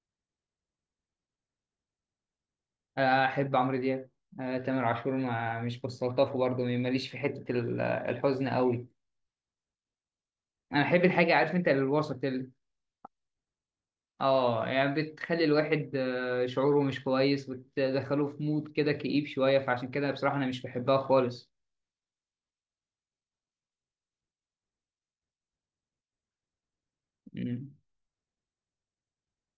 آه، احب عمرو دياب آه تامر عاشور ما مش بستلطفه برضه ماليش في حتة ال- الحزن قوي انا احب الحاجة عارف انت الوسط اه يعني بتخلي الواحد آه، شعوره مش كويس بتدخله في مود كده كئيب شوية فعشان كده بصراحة أنا مش بحبها خالص مم.